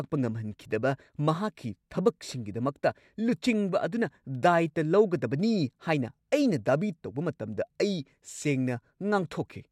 ꯉꯝꯍꯟꯈꯤꯗꯕ ꯃꯍꯥꯛꯀꯤ ꯊꯕꯛꯁꯤꯡꯒꯤꯗꯃꯛꯇ ꯂꯨꯆꯤꯡꯕ ꯑꯗꯨꯅ ꯗꯥꯢꯇ ꯂꯧꯒꯗꯕꯅꯤ ꯍꯥꯏꯅ ꯑꯩꯅ ꯗꯥꯕꯤ ꯇꯧꯕ ꯃꯇꯝꯗ ꯑꯩ ꯁꯦꯡꯅ ꯉꯥꯡꯊꯣꯛꯈꯤ꯫